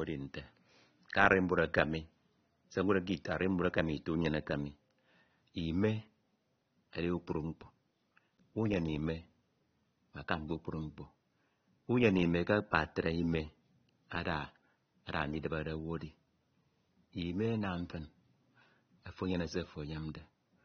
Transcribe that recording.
efinte ke animbud eke mi, se nkudde ke añmbud eke mi, itu nnyin eke mi, ime edi kpuk-. Pru mkpo, unyene ime makam kpukpru mkpo, unyene Ime, ke akpatre ime ada- ada ndidibere owu edi, ime anam ke ofo enyene se ofo enyemde,